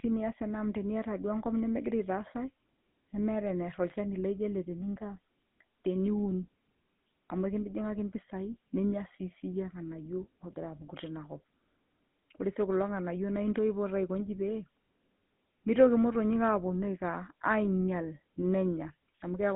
sii nias ena amu teniata duo enkop nimigira aitaas ae nemeeta enerr olchani laijo ele teninko aa teniun amu ekintijing'aki impisai ninya siisii iyie irng'anayio ogira apuku tinakop ore sii kulo ng'anayio naa intoipo taa aikonji pee mitoki imotonyik aponu aiko aaa ainyial nenya amu keeku